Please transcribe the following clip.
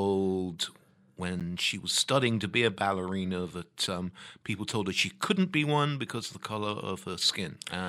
told when she was studying to be a ballerina that um, people told her she couldn't be one because of the color of her skin.